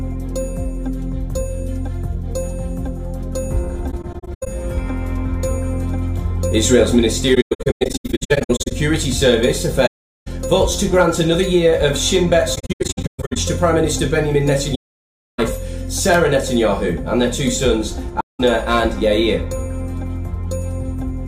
Israel's Ministerial Committee for General Security Service Affairs Votes to grant another year of Shin Bet security coverage to Prime Minister Benjamin Netanyahu's wife, Sarah Netanyahu, and their two sons, Avner and Yair.